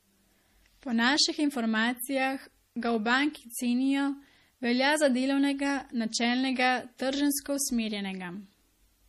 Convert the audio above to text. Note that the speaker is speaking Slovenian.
Po naših informacijah ga v banki cenijo, velja za delavnega, načelnega, trženjsko usmerjenega.